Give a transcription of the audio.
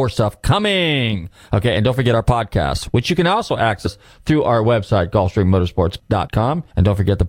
stuff coming. Okay. And don't forget our podcast, which you can also access through our website, GulfstreamMotorsports.com. And don't forget the